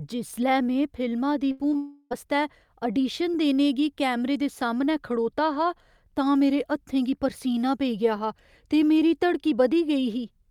जिसलै में फिल्मा दी भूमिका आस्तै आडीशन देने गी कैमरे दे सामनै खड़ोता हा तां मेरे हत्थें गी परसीना पेई गेआ हा ते मेरी धड़की बधी गेई ही।